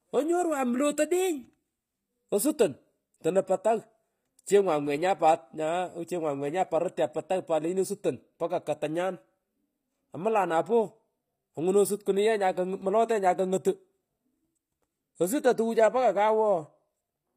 onyorwan mlot odeny osuton otano patagh chengwan angwenyan pat nyae ochengwan pat orotyan patagh lenyini osuton mbaka katanyan ngalana pich amulan napoo angunan osut kunuye nya mlote nyakangolu osuton tukuchay mbaka kaw ooh kumugh